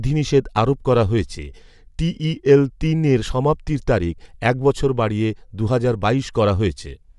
বিধিনিষেধ আরোপ করা হয়েছে, টিইএল তিনের সমাপ্তির তারিখ এক বছর বাড়িয়ে দুহাজার বাইশ করা হয়েছে